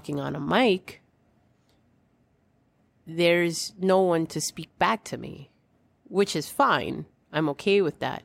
on a mic, there's no one to speak back to me, which is fine. I'm okay with that.